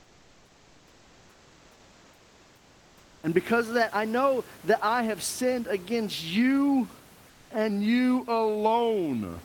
And because of that, I know that I have sinned against you and you alone.